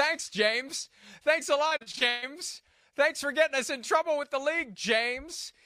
thanks, James. Thanks a lot, James. Thanks for getting us in trouble with the league, James.